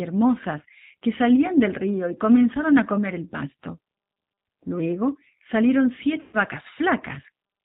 hermosas que salían del río y comenzaron a comer el pasto. Luego salieron siete vacas flacas,